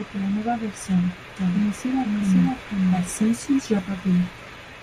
que la nueva versión, conocida como "The Simpsons Jeopardy!